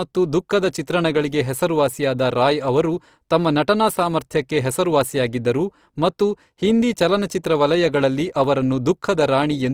ಮತ್ತು ದುಃಖದ ಚಿತ್ರಣಗಳಿಗೆ ಹೆಸರುವಾಸಿಯಾದ ರಾಯ್ ಅವರು ತಮ್ಮ ನಟನಾ ಸಾಮರ್ಥ್ಯಕ್ಕೆ ಹೆಸರುವಾಸಿಯಾಗಿದ್ದರು ಮತ್ತು ಹಿಂದಿ ಚಲನಚಿತ್ರ ವಲಯಗಳಲ್ಲಿ ಅವರನ್ನು ದುಃಖದ ರಾಣಿ